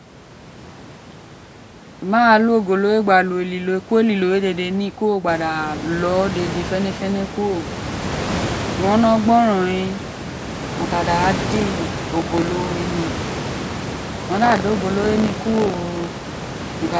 mo ma io ogolo gba ko elilo ko eli lo ní gbi da lo dede fénèfénè kuro tí wo ni gboron are mo ka da da ogolo ní mo ma da dí ogolo we ní kuro mo ka